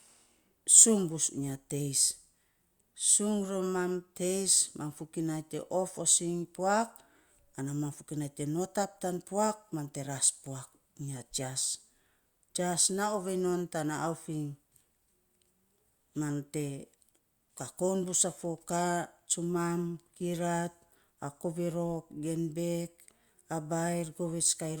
sung bus unyia teis. Sung ro mam teis, mam fokinai te of osing puak, ana mam fokinai te notap tan puak mam te ras puak unyia jias. Jias na ovei non tana aofing, mam te kakoun bus a fo ka tsumam, kirat a koverok gen bek, a bair govets kai